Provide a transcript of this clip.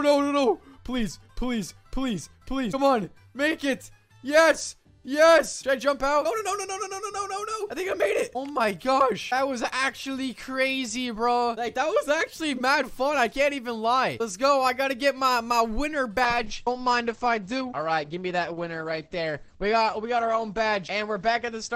no, no, no. Please, please, please, please. Come on. Make it. Yes. Yes! Should I jump out? No, no, no, no, no, no, no, no, no, no. I think I made it. Oh my gosh. That was actually crazy, bro. Like, that was actually mad fun. I can't even lie. Let's go. I gotta get my, my winner badge. Don't mind if I do. All right, give me that winner right there. We got we got our own badge and we're back at the